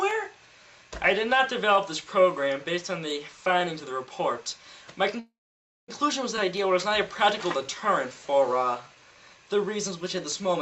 I did not develop this program based on the findings of the report. My conclusion was idea was not a practical deterrent for, uh, the reasons which at this moment